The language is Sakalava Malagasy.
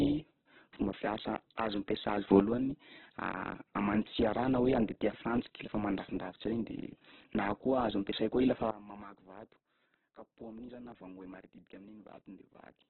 fomba fiasa azo ampiasÃ azy voalohany amantsiha raha na hoe andenteha fantsiky lafa mandrafindrafitsy regny de na koa azo ampiasay koa i lafa mamaky vato, kapoha amin'igny zany na vangoa mare ditiky amin'igny vato igny de vaky.